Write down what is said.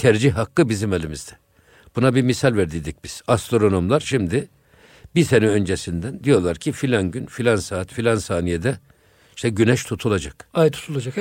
tercih hakkı bizim elimizde. Buna bir misal verdiydik biz. Astronomlar şimdi bir sene öncesinden diyorlar ki filan gün, filan saat, filan saniyede işte güneş tutulacak. Ay tutulacak